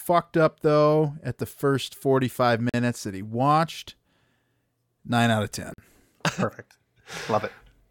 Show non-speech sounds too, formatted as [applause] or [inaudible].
fucked up though at the first 45 minutes that he watched. 9 out of 10. [laughs] Perfect. Love it.